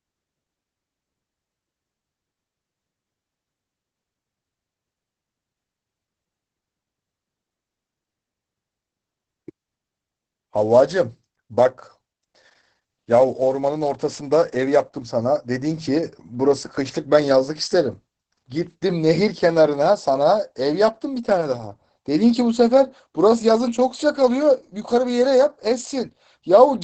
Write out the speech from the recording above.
Havvacım bak Ya ormanın ortasında ev yaptım sana. Dedin ki burası kışlık ben yazlık isterim. Gittim nehir kenarına sana ev yaptım bir tane daha. Dedin ki bu sefer burası yazın çok sıcak alıyor. Yukarı bir yere yap essin. Yahu